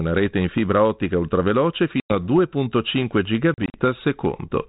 una rete in fibra ottica ultraveloce fino 2.5 gigabit al secondo.